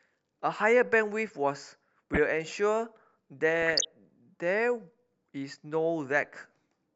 a higher bandwidth was will ensure that there is no lack